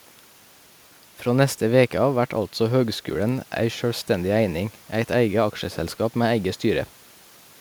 Frå neste veke av vert altså høgskulen ei sjølvstendig eining, eit eige aksjeselskap med eige styre.